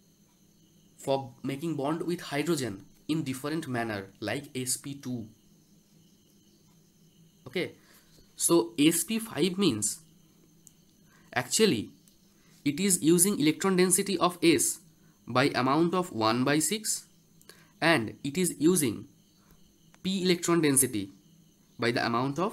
for making bond with hydrogen in different manner like sp2 okay so sp5 means actually it is using electron density of s by amount of 1 by 6 and it is using p electron density by the amount